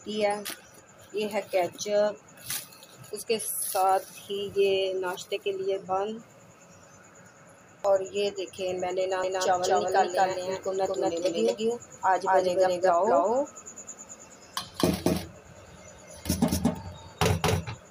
पत्ती है ये है कैचअप उसके साथ ही ये नाश्ते के लिए बंद और ये देखें मैंने ना चावल निकाले हैं इनको मैं धोने लगी हूँ आज बनेगा पुलाव